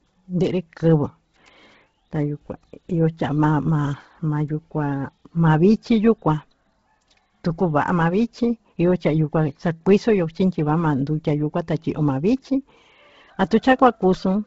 nd+ri k+v+ ta yukua io cha'a ma ma ma yukua vichi yukua tuku va'a ma vichi io cha'a sa kuisoyo chintyiva ma ndutya yukua ta tyiyo ma vichi a tu chakua kusun